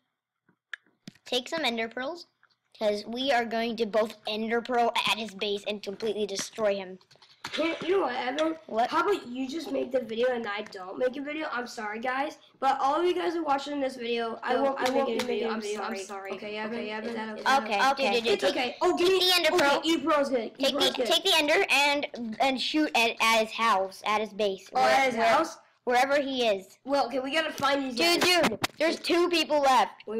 take some ender pearls, because we are going to both ender pearl at his base and completely destroy him. Can't, you know what, Evan? What? How about you just make the video and I don't make a video? I'm sorry, guys. But all of you guys are watching this video. I won't be making a video. I'm sorry. Okay, Evan? Is that okay? Okay. Dude, dude, dude. It's take, okay. Oh, take me, the Ender Pearl. Okay, e good. E take, the, good. take the Ender and and shoot at, at his house, at his base. Oh, where, at his where, house? Wherever he is. Well, okay, we gotta find these Dude, guys. dude, there's two people left. What do